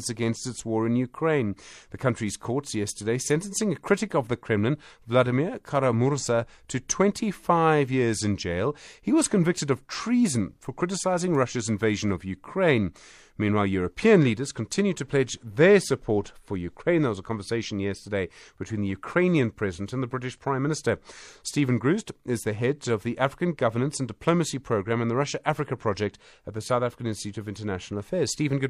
against its war in Ukraine. The country's courts yesterday sentencing a critic of the Kremlin, Vladimir Kara-Murza, to 25 years in jail. He was convicted of treason for criticizing Russia's invasion of Ukraine. Meanwhile, European leaders continue to pledge their support for Ukraine. There was a conversation yesterday between the Ukrainian imprisoned, and the British Prime Minister. Steven Gruzd is the head of the African Governance and Diplomacy Programme and the Russia Africa Project at the South African Institute of International Affairs. Stephen, good